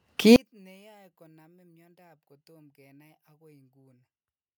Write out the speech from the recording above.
Kit ne yoe konamin miondap kotom kenai agoi nguni.